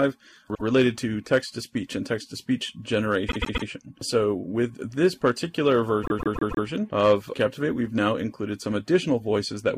related to text-to-speech and text-to-speech generation. So with this particular version of Captivate, we've now included some additional voices that